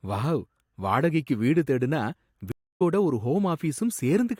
Wow! வாடகைக்கு வீடு தேடுனா வீட்டோட ஒரு ஹோம் ஆஃபீசும் சேர்ந்து